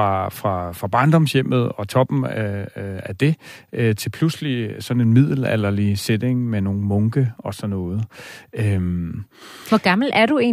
fra, fra, fra barndomshjemmet og toppen af, øh, af det øh, til pludselig sådan en middelalderlig setting med nogle munke og sådan noget. Øhm. Hvor gammel er du